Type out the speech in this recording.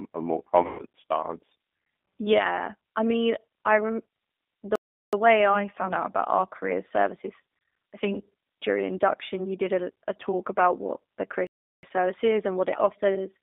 a more prominent stance yeah. I mean, I rem- the way I found out about our career services, I think during induction, you did a, a talk about what the career service is and what it offers.